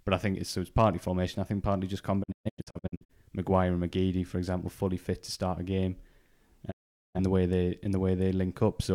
But I think it's, so it's partly formation. I think partly just combinations, having Maguire and McGeady, for example, fully fit to start a game, and the way they in the way they link up. So